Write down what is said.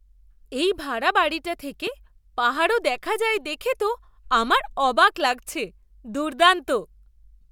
এই ভাড়া বাড়িটা থেকে পাহাড়ও দেখা যায় দেখে তো আমার অবাক লাগছে। দুর্দান্ত!